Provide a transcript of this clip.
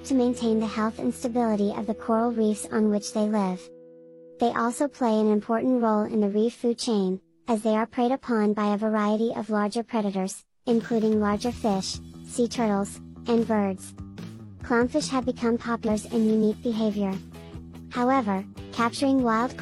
to maintain the health and stability of the coral reefs on which they live. They also play an important role in the reef food chain, as they are preyed upon by a variety of larger predators, including larger fish, sea turtles, and birds. Clownfish have become popular colors and unique behavior. However, capturing wild